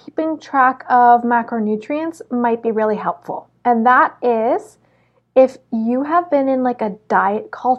keeping track of macronutrients might be really helpful. And that is if you have been in like a diet culture